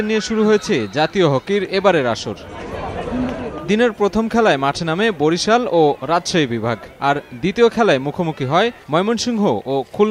নিয়ে শুরু হয়েছে জাতীয় হকির এবারের আসর দিনের প্রথম খেলায় মাঠে নামে বরিশাল ও রাজশাহী বিভাগ আর দ্বিতীয় খেলায় মুখোমুখি হয় ময়মনসিংহ ও খুলনা